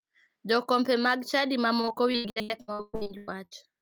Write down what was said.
Jokombe mag chadi ma moko wigi tek ma ok winj wach.